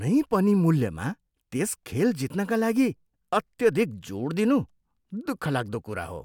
पनि मूल्यमा त्यस खेल जित्नका लागि अत्यधिक जोड दिनु दुःखलाग्दो कुरा हो।